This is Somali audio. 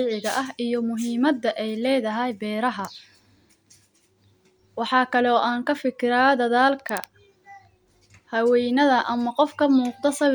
dabiiciga ah iyo muhiimada ay leedahay beeraha. waxa kaloo aan kafikiraa dadaalka haweeneda ama qof ka muuqda